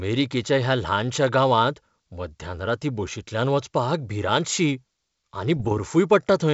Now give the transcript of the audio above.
अमेरिकेच्या ह्या ल्हानशा गांवांत मध्यानरातीं बशींतल्यान वचपाक भिरांतशी, आनी बर्फूय पडटा थंय.